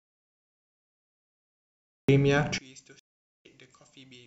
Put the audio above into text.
farmers macadamia trees to shade their coffee bee